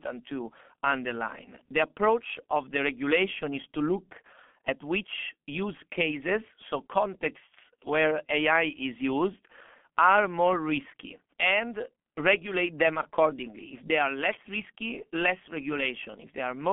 to underline. The approach of the regulation is to look at which use cases, so contexts where AI is used, are more risky and regulate them accordingly. If they are less risky, less regulation. If they are more